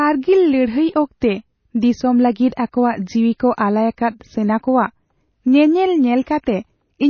ᱠᱟᱨᱜᱤᱞ ᱞᱟᱹᱲᱦᱟᱹᱭ ᱚᱠᱛᱮ ᱫᱤᱥᱚᱢ ᱞᱟᱹᱜᱤᱫ ᱟᱠᱚᱣᱟᱜ ᱡᱤᱣᱤ ᱠᱚ ᱟᱞᱟᱭ ᱟᱠᱟᱫ ᱥᱮᱱᱟ ᱠᱚᱣᱟᱜ ᱧᱮᱱᱮᱞ ᱧᱮᱞ ᱠᱟᱛᱮ